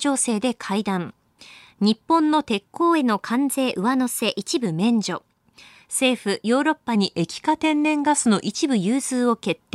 情勢で会談。日本の鉄鋼への関税上乗せ一部免除。政府、ヨーロッパに液化天然ガスの一部融通を決